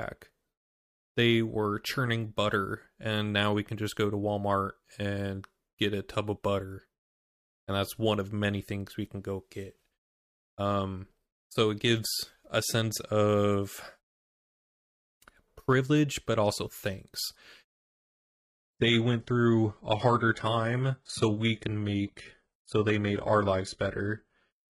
back. They were churning butter, and now we can just go to Walmart and get a tub of butter. And that's one of many things we can go get. Um, so it gives a sense of privilege, but also thanks. They went through a harder time, so we can make, so they made our lives better.